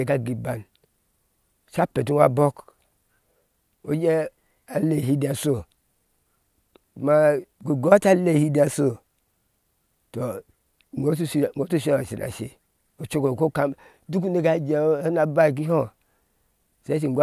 agui iban sha peti iŋo abok uje ale ehide asho ma bik ugɔ ata ale ehide a sho tɔ iŋo tusho iŋo tu sho ashena she ocok eŋo ko kma duk uneke eye na jea ana bai ki hɔɔ sha ati ingwa